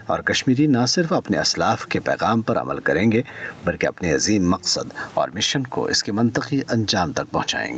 اور کشمیری نہ صرف اپنے اسلاف کے پیغام پر عمل کریں گے بلکہ اپنے عظیم مقصد اور مشن کو اس کے منطقی انجام تک پہنچائیں